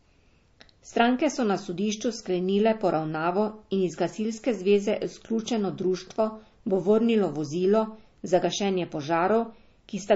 Stranke so na sodišču sklenile poravnavo in iz gasilske zveze izključeno društvo bo vrnilo vozilo za gašenje požarov, ki sta